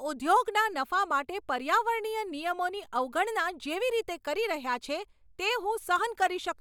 ઉદ્યોગના નફા માટે પર્યાવરણીય નિયમોની અવગણના જેવી રીતે કરી રહ્યાં છે, તે હું સહન કરી શકતો